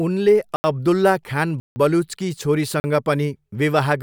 उनले अब्दुल्लाह खान बलुचकी छोरीसँग पनि विवाह